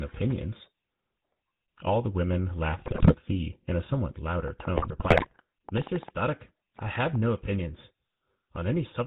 opinions. All the women laughed as McPhee, in a somewhat louder tone, replied, Mrs. Studdock, I have no opinions on any subject